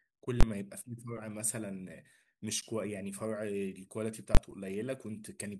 كل ما يبقى في فرع مثلا مش كو يعني فرع الكواليتي بتاعته قليله كنت كان